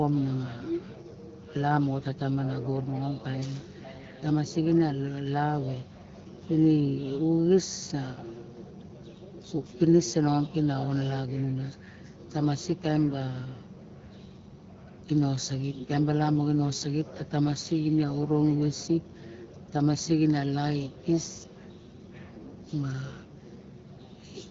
la mo tata ma nago, a tamasik ma la uxis me u kinis moxo na lagunon tamasik a kino saxit malamo kina sik ene tamasik ela e kis ma